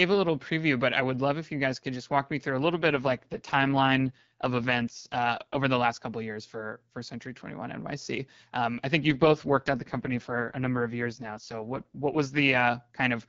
a little preview, but I would love if you guys could just walk me through a little bit of like the timeline of events uh, over the last couple years for for Century 21 NYC. Um, I think you've both worked at the company for a number of years now. So what what was the uh, kind of